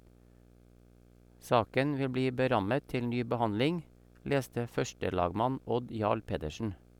Saken vil bli berammet til ny behandling , leste førstelagmann Odd Jarl Pedersen.